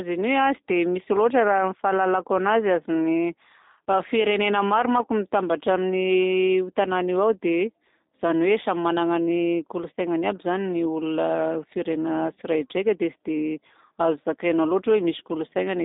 Etazonia tsy dia misy loatra raha ny fahalalako anazy. Azony firenena maro manko no mitambatra amin'io tanàna io ao. Dia zany hoe samy manana ny kolontsainany aby zany ny olona firenena tsiraidraika. Dia tsy azo zakaina loatra hoe misy kolontsaina any